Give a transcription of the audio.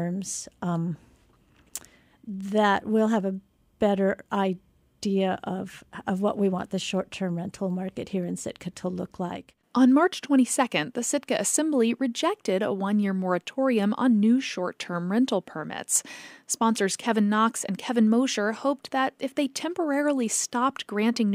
firms, um, that we'll have a better idea idea of, of what we want the short term rental market here in Sitka to look like. On March 22nd, the Sitka Assembly rejected a one year moratorium on new short term rental permits. Sponsors Kevin Knox and Kevin Mosher hoped that if they temporarily stopped granting